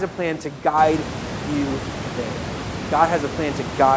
a plan to guide you there. God has a plan to guide